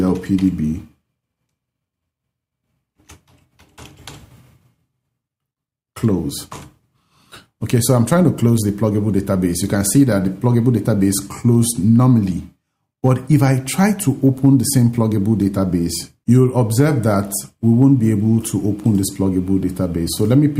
orclpdb close. Okay, so I'm trying to close the pluggable database. You can see that the pluggable database closed normally but if I try to open the same pluggable database, you'll observe that we won't be able to open this pluggable database. So let me pick